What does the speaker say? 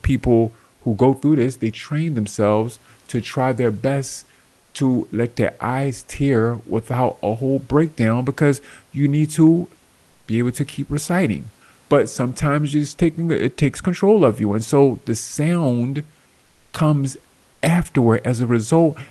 people who go through this, they train themselves to try their best to let their eyes tear without a whole breakdown because you need to be able to keep reciting. But sometimes just taking it takes control of you. And so the sound comes afterward as a result,